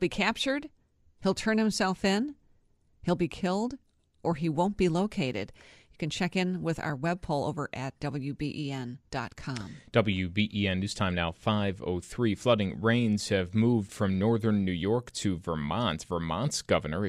be captured? He'll turn himself in? He'll be killed or he won't be located. You can check in with our web poll over at WBEN.com. WBEN News Time now 503. Flooding rains have moved from northern New York to Vermont. Vermont's governor